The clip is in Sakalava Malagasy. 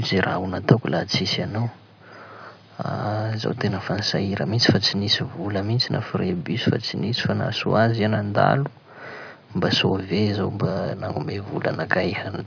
mitsy zay raha ho nataoko laha tsisy anao, aah zaho tena fa nisahira mitsy fa tsy nisy vola mihitsy na frais bus fa tsy nisy fa nahasoa azy iha nandalo, mba sauvé zaho, mba nagnome vola anakay iha